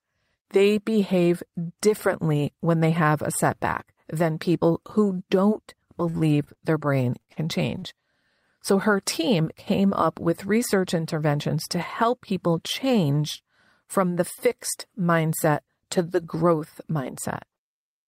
they behave differently when they have a setback than people who don't believe their brain can change. So her team came up with research interventions to help people change from the fixed mindset to the growth mindset.